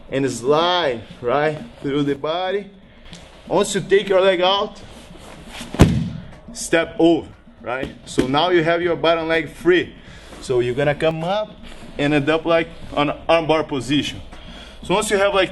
and slide right through the body once you take your leg out, step over, right? So now you have your bottom leg free. So you're gonna come up and end up like on armbar position. So once you have like